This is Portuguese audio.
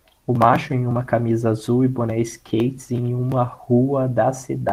O macho em uma camisa azul e boné skates em uma rua da